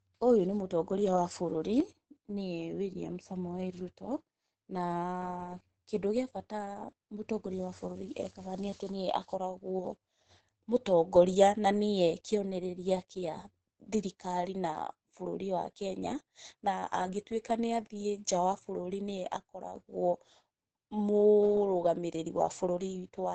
Ũyũ nĩ mũtongoria wa bũrũri, nĩye William Samoei Ruto, na kĩndũ gĩa bata mũtongoria wa bũrũri ekaga nĩ atĩ nĩye akoragwo mũtongoria na nĩye kĩonereria gĩa thirikari na bũrũri wa Kenya, na angĩtuĩka nĩathiĩ nja wa bũrũri nĩye akoragwo mũrũgamĩrĩri wa bũrũri witũ wa